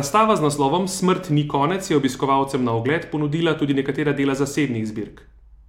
Razstava z naslovom Smrt ni konec je obiskovalcem na ogled ponudila tudi nekatera dela iz zasebnih zbirk.